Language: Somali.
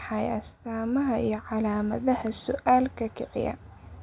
maxay astamaaha iyo calaamadaha suulka kiciya?